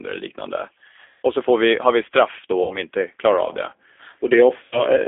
eller liknande. Och så får vi, har vi straff då vi inte klarar av det. Och det är ofta